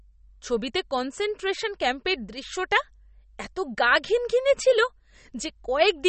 ছবিতে কনসেনট্রেশন ক্যাম্পের দৃশ্যটা এত গা ঘিনঘিনে ছিল যে কয়েক